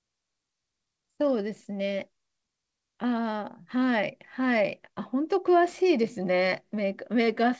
そうですね。ああ、はい、はい。あ、本当詳しいですね。メーカー、メーカー